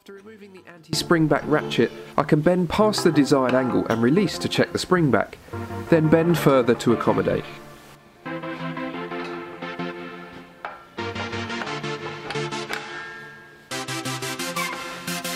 After removing the anti-spring back ratchet, I can bend past the desired angle and release to check the spring back, then bend further to accommodate.